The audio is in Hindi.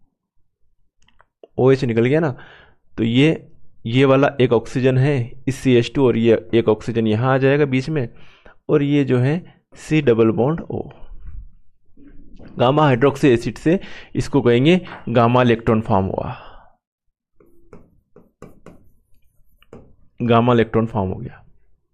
ओ एच निकल गया ना तो ये ये वाला एक ऑक्सीजन है इस सी एच टू और ये एक ऑक्सीजन यहाँ आ जाएगा बीच में और ये जो है C double bond O gamma hydroxy acid से इसको कहेंगे गामा इलेक्ट्रॉन फॉर्म हुआ गामा इलेक्ट्रॉन फॉर्म हो गया